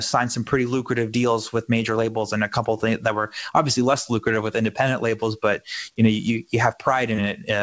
signed some pretty lucrative deals with major labels and a couple things that were obviously less lucrative with independent labels, but you know, you you have pride in it uh,